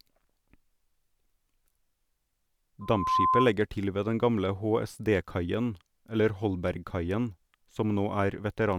Dampskipet legger til ved den gamle HSD-kaien - eller Holbergkaien - som nå er